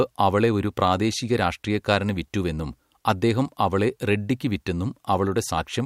അവളെ ഒരു പ്രാദേശിക രാഷ്ട്രീയക്കാരന് വിറ്റുവെന്നും, അദ്ദേഹം അവളെ റെഡ്ഡിക്ക് വിറ്റെന്നും അവളുടെ സാക്ഷ്യം